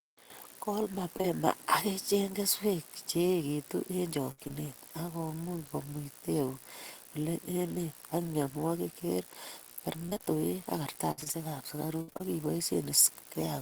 Kol mapema akicheng' kesweek che ekitu eng chokchinet akomuchi komuitae oleu emet ak mienwokik ,keree metowek kartasishekab sukaruk akiboisie scarecrow